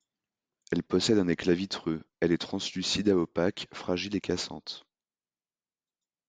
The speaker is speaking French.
Elle possède un éclat vitreux, elle est translucide à opaque, fragile et cassante.